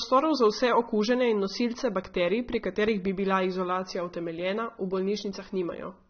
Prostorov za vse okužene in nosilce bakterij, pri katerih bi bila izolacija utemeljena, v bolnišnicah nimajo.